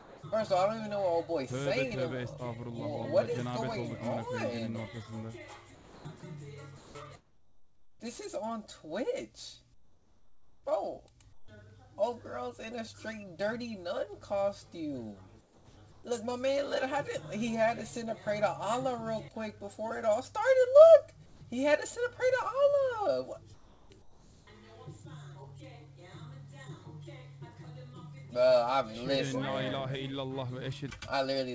First of all, I don't even know what old boy tövbe, saying. Tövbe estağfurullah. What, what is going on? Ortasında. This is on Twitch. Bro. Old girl's in a straight dirty nun costume. Look, my man had to, he had to send a prayer to Allah real quick before it all started. Look, he had to send a prayer to Allah. What? bro. I've listened. I literally